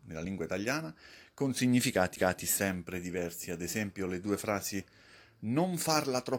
nella lingua italiana, con significati sempre diversi. Ad esempio le due frasi non farla troppo